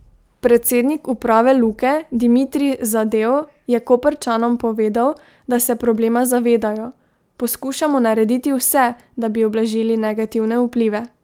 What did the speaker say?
Predsednik uprave Luke Dimitrij Zadel je Koprčanom povedal, da se problema zavedajo: "Poskušamo narediti vse, da bi ublažili negativne vplive.